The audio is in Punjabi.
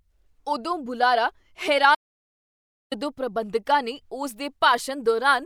ਉਦੋਂ ਬੁਲਾਰਾ ਹੈਰਾਨ ਜਦੋਂ ਪ੍ਰਬੰਧਕਾਂ ਨੇ ਉਸ ਦੇ ਭਾਸ਼ਣ ਦੌਰਾਨ